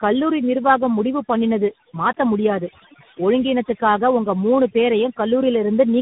கல்லூரி நிர்வாகம் முடிவு பண்ணினது மாத்த முடியாது, ஒழுங்கினீத்துக்காக உங்க மூணு பேரையும் கல்லூரில இருந்து